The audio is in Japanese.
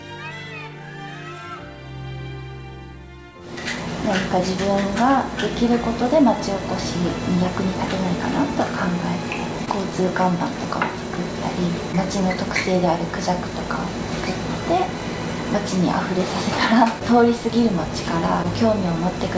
何か自分ができることで町おこしに役に立てないかなと考えて交通看板とかを作ったり町の特性であるクジャクとかを作って街にあふれさせたら通り過ぎる街から興味を持ってく